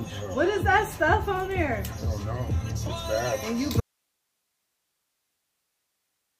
What is that stuff on there? I don't know. It's bad. And you